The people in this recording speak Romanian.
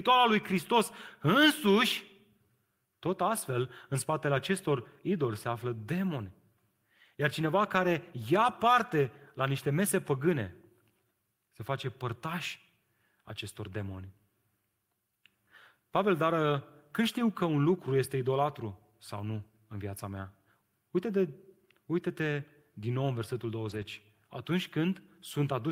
a lui Hristos însuși, tot astfel, în spatele acestor idoli se află demoni iar cineva care ia parte la niște mese păgâne se face părtaș acestor demoni. Pavel, dar uh, când știu că un lucru este idolatru sau nu în viața mea? Uite-te, uite-te din nou în versetul 20. Atunci când sunt